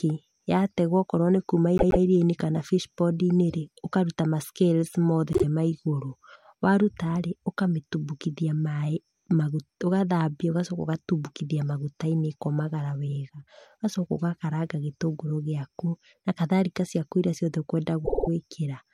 O korwo nĩkuma iria-inĩ kana fish ponds-inĩrĩ, ũkaruta ma scales mothe maigũrũ. Warutaĩ, ũkamĩtumbukithia maĩinĩ, ũgathambia arabu ũkamĩtumbukithia maguta-inĩ ĩkomagara wega, ũgacoka ũgakaranga gĩtũngũrũ gĩaku, nakatharika ciaku iria ciothe ũkwenda gũĩkĩra